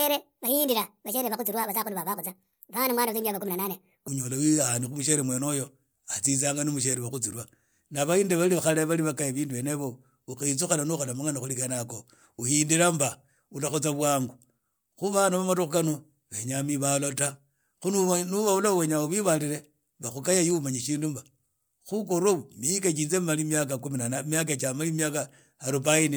bashieer bahindira bakhutsurwa ba basakhulu bakhutsa bana be miaka tsa kumi na nane unyola mwana ahande khu mushiere wene oyo atsitsa no mushiere wene oyo na bahindira bari ba khare bwetsukhana na khola mnagana khuli khene yakho uhindira mba ula khutsa bwangu. Khu ban aba madukhu khano benya mibalo ta bahula wenya ubibale bakhulhya ewe umanyi shindu mba khu okhorwa inze malie miaka kumi na nane malie miaka arubaini